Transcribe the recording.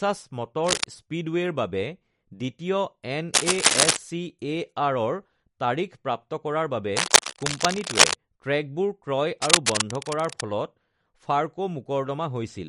Motor Speedway বাবে দ্বিতীয় এন.এ.এছ.চি.এ.আৰ-ৰ তাৰিখ প্ৰাপ্ত কৰাৰ বাবে কোম্পানীটোৱে ট্ৰেকবোৰ ক্ৰয় আৰু বন্ধ কৰাৰ ফলত ফাৰ্কো মোকৰ্দমা হৈছিল।